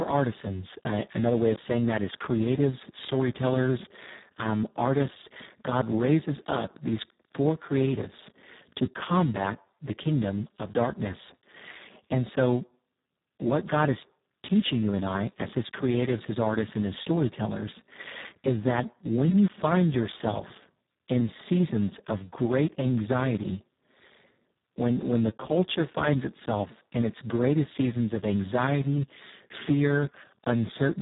artisans, uh, another way of saying that is creatives, storytellers, um, artists. God raises up these four creatives to combat the kingdom of darkness. And so, what God is teaching you and I, as his creatives, his artists, and his storytellers, is that when you find yourself in seasons of great anxiety, when, when the culture finds itself in its greatest seasons of anxiety, fear, uncertainty,